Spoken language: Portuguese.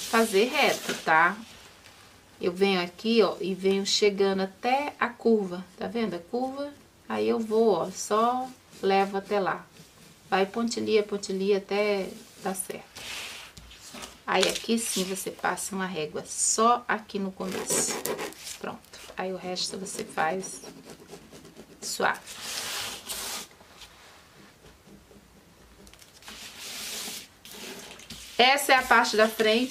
fazer reto, tá? Eu venho aqui, ó, e venho chegando até a curva, tá vendo a curva? Aí eu vou, ó, só levo até lá. Vai pontilha, pontilha até dar certo. Aí aqui sim você passa uma régua só aqui no começo. Pronto. Aí o resto você faz suave. Essa é a parte da frente